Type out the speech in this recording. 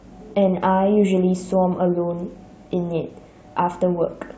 and I usually swam alone in it after work